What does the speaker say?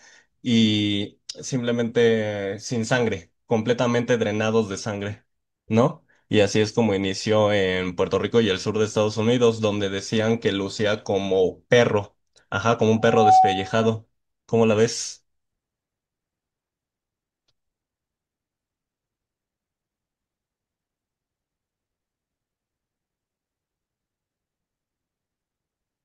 Y simplemente sin sangre, completamente drenados de sangre, ¿no? Y así es como inició en Puerto Rico y el sur de Estados Unidos, donde decían que lucía como perro, ajá, como un perro despellejado. ¿Cómo la ves?